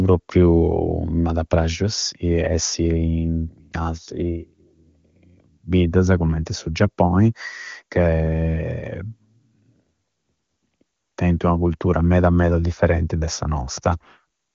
propriu m'ada a prasci essi in altri biddasa commenti su Giappoi che teinti una cultura meda meda differenti de sa nosta.